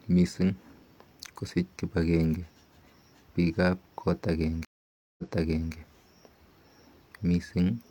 mising kosich kipakenge biikap kot akenge mising